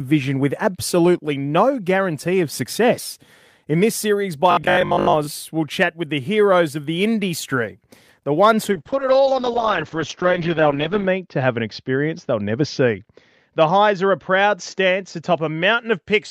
vision with absolutely no guarantee of success. In this series by Game on Oz, we'll chat with the heroes of the industry, the ones who put it all on the line for a stranger they'll never meet to have an experience they'll never see. The highs are a proud stance atop a mountain of